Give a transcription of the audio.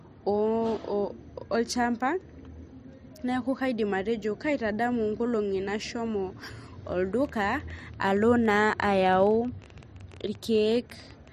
olchamba. Neeku kaidim atejo kaitadamu nkolong'i nashomo olduka alo naa ayau irkeek